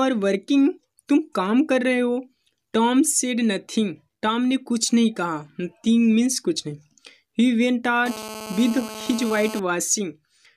are working तुम काम कर रहे हो टॉम सेड नथिंग टॉम ने कुछ नहीं कहा नथिंग मीन्स कुछ नहीं he went are with his white washing